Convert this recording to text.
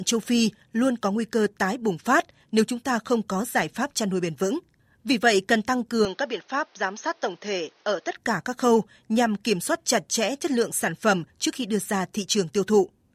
châu Phi luôn có nguy cơ tái bùng phát nếu chúng ta không có giải pháp chăn nuôi bền vững. Vì vậy, cần tăng cường các biện pháp giám sát tổng thể ở tất cả các khâu nhằm kiểm soát chặt chẽ chất lượng sản phẩm trước khi đưa ra thị trường tiêu thụ.